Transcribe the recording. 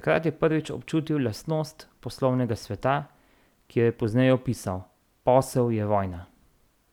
Takrat je prvič občutil lastnost poslovnega sveta, ki jo je pozneje opisal: "Posel je vojna".